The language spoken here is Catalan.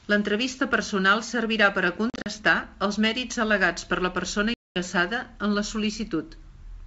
L'entrevista personal servirà per a contrastar els mèrits al·legats per la persona interessada, en la sol·licitud.